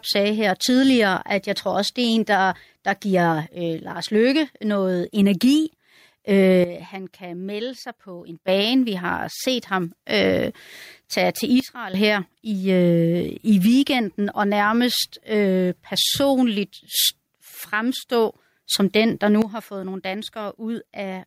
sagde her tidligere, at jeg tror også, det er en, der, der giver øh, Lars Løkke noget energi, Øh, han kan melde sig på en bane. Vi har set ham øh, tage til Israel her i, øh, i weekenden og nærmest øh, personligt fremstå som den, der nu har fået nogle danskere ud af,